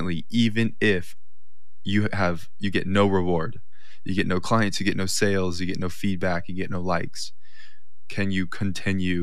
even if you have you get no reward you get no clients you get no sales you get no feedback you get no likes can you continue